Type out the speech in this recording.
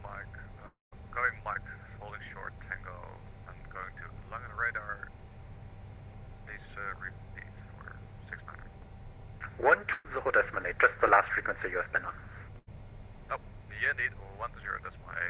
Mike. going Mike, holding short, Tango. I'm going to Langenräder. Please uh, repeat, we're 600. 120.8, just the last frequency you have been on. Oh, yeah, indeed, 8, KLM